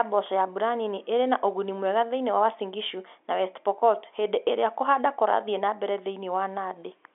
mboco ya mbura nini i͂ri͂ na u͂guni mwega thi͂ini͂ wa Uasin Gishu na West Pokot hi͂ndi͂ i͂ri͂a ku͂handa ku͂rathii͂ na mbere thi͂ini͂ wa Nandi,